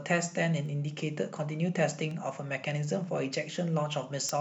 test stand indicated continued testing of a mechanism for ejection launch of missiles